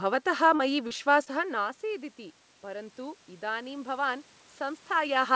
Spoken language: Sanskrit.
भवतः मयि विश्वासः नासीदिति, परन्तु इदानीं भवान् संस्थायाः